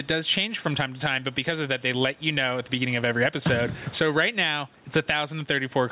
it does change from time to time. But because of that, they let you know at the beginning of every episode. so right now, it's thousand and thirty-four